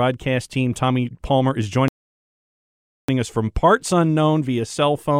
broadcast team. Tommy Palmer is joining us from parts unknown via cell phone.